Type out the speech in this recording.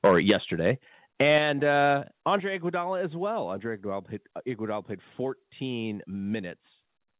or yesterday. And uh, Andre Iguodala as well. Andre Iguodala played, uh, Iguodala played 14 minutes